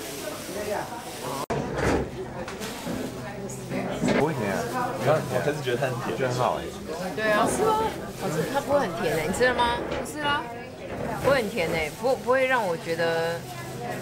不会甜啊！你看，我还是觉得它很甜，觉得很好哎。对啊，好吃吗？好吃，它不会很甜哎。你吃了吗？不吃啦。不会很甜哎，不不会让我觉得